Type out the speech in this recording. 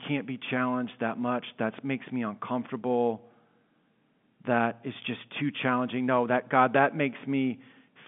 can't be challenged that much. That makes me uncomfortable. That is just too challenging. No, that God, that makes me